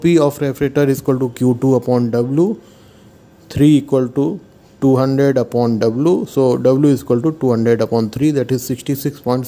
of refrigerator is equal to q2 upon w 3 equal to 200 upon w so w is equal to 200 upon 3 that is 66.67